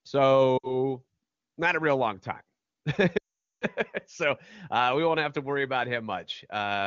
So not a real long time. so uh, we won't have to worry about him much. Uh,